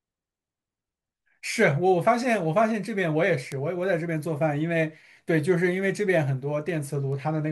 是我我发现我发现这边我也是我我在这边做饭，因为对，就是因为这边很多电磁炉它的那